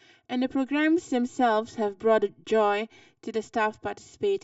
and the programmes themselves have brought joy to the staff participating